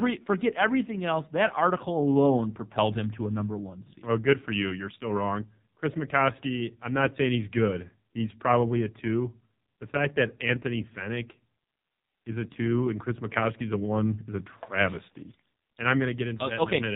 Every forget everything else. That article alone propelled him to a number one seed. Well, good for you. You're still wrong. Chris McCosky, I'm not saying he's good. He's probably a two. The fact that Anthony Fenech is a two and Chris McCosky's a one is a travesty and I'm going to get into uh, that uh, okay. in a minute.